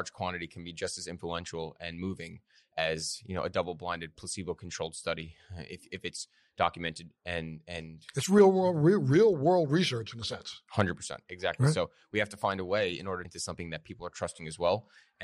quantity can be just as influential and moving as you know a double-blinded placebo-controlled study uh, if, if it's documented and and it's real world real, real world research in a sense. Hundred percent, exactly. Right. So we have to find a way in order into something that people are trusting as well.